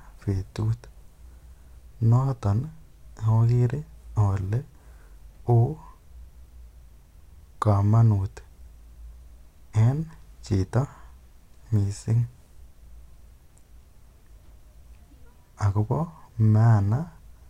betut, noton okere olee oo komonut en chito mising akobo maana